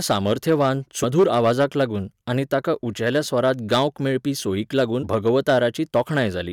सामर्थ्यवान, सुमधुर आवाजाक लागून आनी ताका उंचेल्या स्वरांत गावंक मेळपी सोयीक लागून भगवताराची तोखणाय जाली.